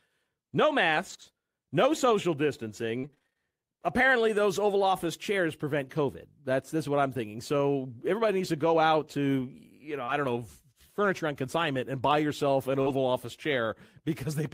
No masks, no social distancing apparently those Oval Office chairs prevent COVID. That's this is what I'm thinking. So everybody needs to go out to you know I don't know furniture on consignment and buy yourself an Oval Office chair because they